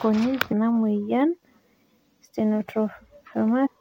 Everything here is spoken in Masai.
ikoni ena moyian e Stenotrophomonas